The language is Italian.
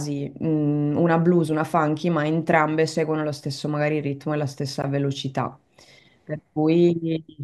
mh, una blues, una funky, ma entrambe seguono lo stesso magari ritmo e la stessa velocità. Per cui,